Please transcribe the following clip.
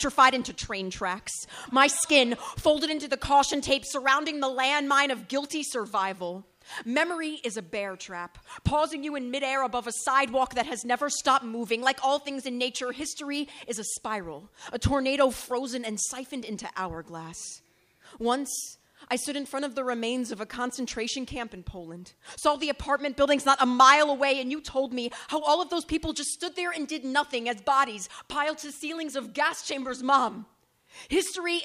electrified into train tracks, my skin folded into the caution tape surrounding the landmine of guilty survival? Memory is a bear trap, pausing you in midair above a sidewalk that has never stopped moving. Like all things in nature, history is a spiral, a tornado frozen and siphoned into hourglass. Once, I stood in front of the remains of a concentration camp in Poland, saw the apartment buildings not a mile away, and you told me how all of those people just stood there and did nothing as bodies piled to ceilings of gas chambers, Mom. History is